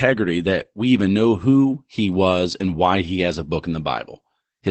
integrity that we even know who he was and why he has a book in the Bible.